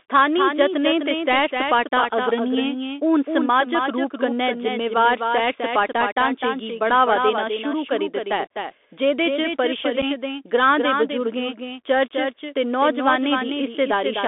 स्थानी जतनें ते सैर सपाटा अग्रणियें हून समाजक रूप कन्नै जिम्मेवार सैर सपाटा ढाँचे गी बढ़ावा देना शुरू करी दित्ता ऐ, जेह्‌‌‌दे च परिशदें, ग्रांऽ दे बजुर्गें, चर्च ते नौजवानें दी हिस्सेदारी